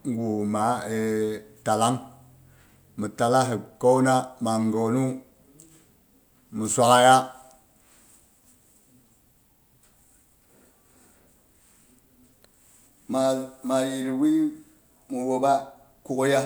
gu ma tallang mhi talla hi khauna ma ghaunu mhi suwahaiya ma yit wuyiyu mi wuupba kughiyas